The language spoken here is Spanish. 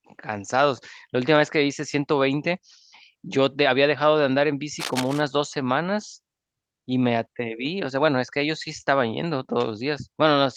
cansados. La última vez que hice 120, yo de- había dejado de andar en bici como unas dos semanas y me atreví. O sea, bueno, es que ellos sí estaban yendo todos los días. Bueno, no es